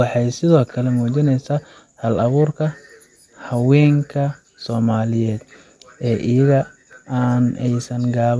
Waxay sidoo kale muujinaysaa hal abuurka haweenka Soomaaliyeed ee iyaga oo aan haysan agab